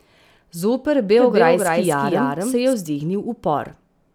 Zoper beograjski jarem se je vzdignil upor.